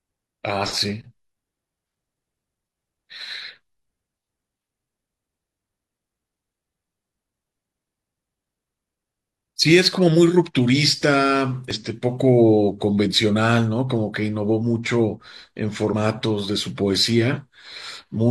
ah, sí. Sí, es como muy rupturista, este poco convencional, ¿no? Como que innovó mucho en formatos de su poesía,